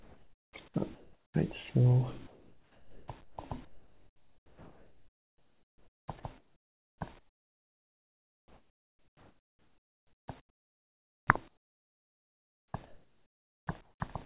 all right, so